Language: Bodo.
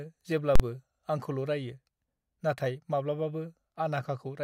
जेब्लाबो आंखौल' रायो, नाथाय माब्लाबाबो आनाघाखौ